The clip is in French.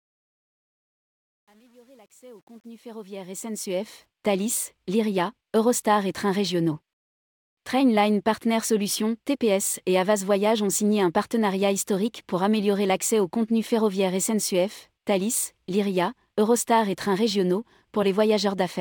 Trainline. Améliorer l'accès aux contenus ferroviaires SNCF, Thalys, Lyria, Eurostar et trains régionaux. Trainline Partner Solutions, TPS et Avas Voyage ont signé un partenariat historique pour améliorer l'accès aux contenus ferroviaires SNCF, Thalys, Lyria, Eurostar et trains régionaux pour les voyageurs d'affaires.